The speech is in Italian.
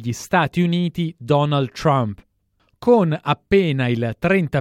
Stati Uniti Donald Trump, con appena il